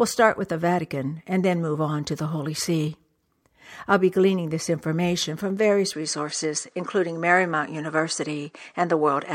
we'll start with the Vatican and then move on to the Holy See. I'll be gleaning this information from various resources, including Marymount University and the World